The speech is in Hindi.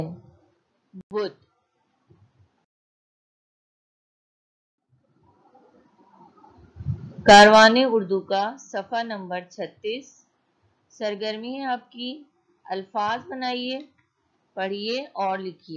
बुध कारवाने उर्दू का सफ़ा नंबर 36 सरगर्मी है आपकी अल्फाज बनाइए पढ़िए और लिखिए